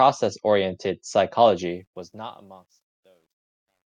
process oriented psychology was not amongst those that were